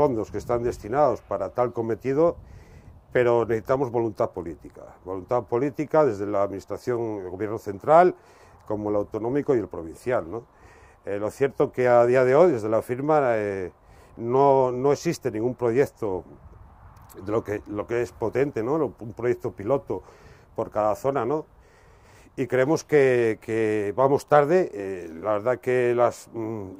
fondos que están destinados para tal cometido, pero necesitamos voluntad política. Voluntad política desde la Administración, el Gobierno Central, como el autonómico y el provincial. ¿no? Eh, lo cierto que a día de hoy, desde la firma, eh, no, existe ningún proyecto de lo que, lo que es potente, ¿no? un proyecto piloto por cada zona. Y creemos que, vamos tarde. Eh, la verdad que mm,